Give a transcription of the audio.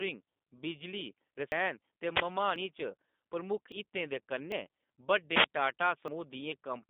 बिजली, रसैन ते मम्हानी च प्रमुख हितें दे कन्नै बड्डे टाटा समूह् दियें